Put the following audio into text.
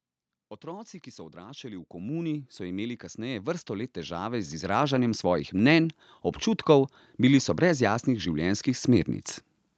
Otroci, ki so odraščali v komuni, so imeli kasneje vrsto let težave z izražanjem svojih mnenj, občutkov, bili so brez jasnih življenjskih smernic.